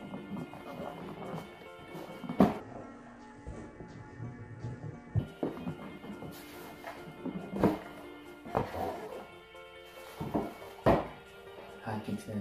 High kicks that I